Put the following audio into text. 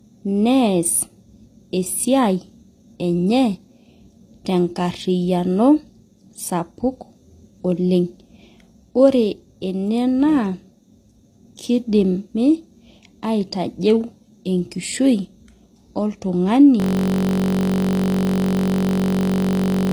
neeas esiai enye tenkariano sapuk oleng ore ene na kidim aitajeu enkishui oltungani